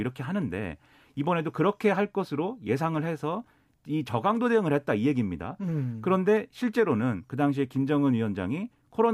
이렇게 하는데 이번에도 그렇게 할 것으로 예상을 해서 이 저강도 대응을 했다 이 얘기입니다. 음. 그런데 실제로는 그 당시에 김정은 위원장이